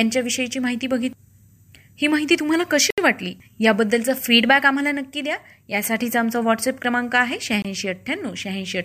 यांच्याविषयीची माहिती बघित ही माहिती तुम्हाला कशी वाटली याबद्दलचा फीडबॅक आम्हाला नक्की द्या यासाठीचा आमचा व्हॉट्सअप क्रमांक आहे शहाऐंशी अठ्ठ्याण्णव शहाऐंशी